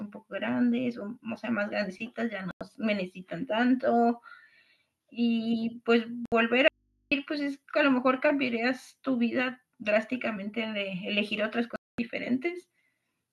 un poco grandes, o, o sea, más grandecitas, ya no me necesitan tanto, y pues volver vivir, pues es que a lo mejor cambiarías tu vida drásticamente de elegir otras cosas diferentes